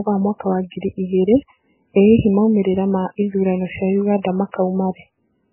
Mũgaa mwaka wa ngiri igĩrĩ , ĩ hihi maumĩrĩra ma ithurano cia Uganda makauma rĩ